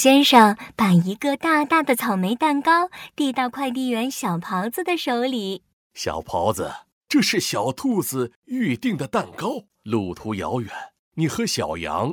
先生把一个大大的草莓蛋糕递到快递员小袍子的手里。小袍子，这是小兔子预定的蛋糕，路途遥远，你和小羊